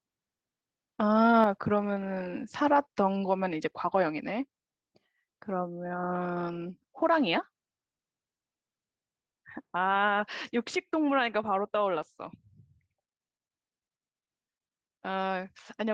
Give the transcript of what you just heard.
아, 그러면은 살았던 거면 이제 과거형이네. 그러면 호랑이야? 아, 육식동물 하니까 바로 떠올랐어. 아, 아니야,